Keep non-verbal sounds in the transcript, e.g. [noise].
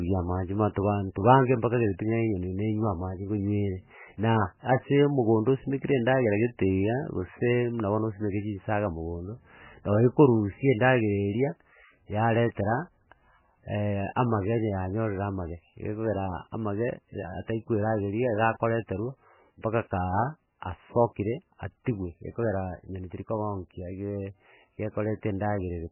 korigia amache mato abanto bange mbakagereti ng'a enyoni nenywa amache, nkonywere. Na ase omogondo osimikire endagera gete iga gose buna bono osimeke chinsaga mogondo, noo ekorusia endagera eria, yaretera [hesitation] amage onye yanyorire amage, igekogera amage, era ataikwerageria aiga ekoreterwa mbaka kaaaa asokire atigwe, igekogera nyoni terikogonkia igaaa iga ekoreta endagera eye